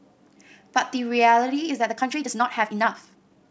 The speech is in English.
but the reality is that the country does not have enough